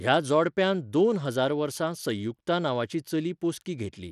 ह्या जोडप्यान दोन हजार वर्सा संयुक्ता नांवाची चली पोसकी घेतली.